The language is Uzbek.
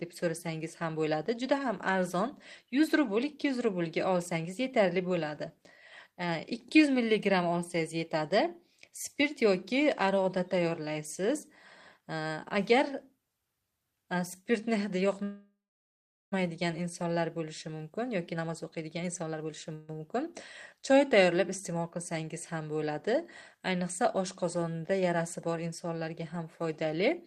deb so'rasangiz ham bo'ladi. Juda ham arzon. 100 rubl, 200 rublga olsangiz yetarli bo'ladi. 200 mg olsangiz yetadi. Spirt yoki aroqda tayyorlaysiz. Agar spirtni hidi yoqmaydigan insonlar bo'lishi mumkin yoki namoz o'qiydigan insonlar bo'lishi mumkin choy tayyorlab iste'mol qilsangiz ham bo'ladi ayniqsa oshqozonida yarasi bor insonlarga ham foydali